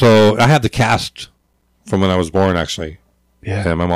so I had the cast from when I was born, actually. Yeah, and my mom